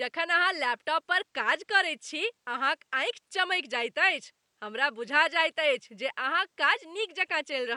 जखन अहाँ लैपटॉप पर काज करैत छी अहाँक आँखि चमकि जाइत अछि, हमरा बुझा जाइत अछि जे अहाँक काज नीक जकाँ चलि